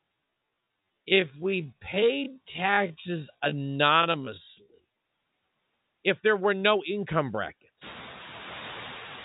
if we paid taxes anonymously if there were no income brackets